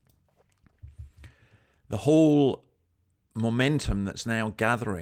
the whole momentum that's now gathering